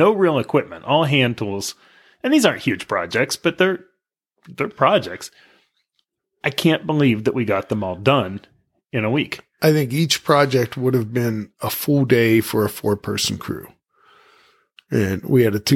real equipment, all hand tools, and these aren't huge projects, but they're they're projects. I can't believe that we got them all done in a week. I think each project would have been a full day for a four person crew. And we had a two